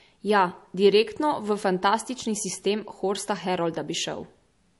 Ja, direktno v fantastični sistem Horsta Herolda bi šel.